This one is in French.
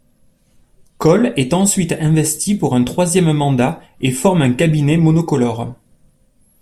Kohl est ensuite investi pour un troisième mandat et forme un cabinet monocolore.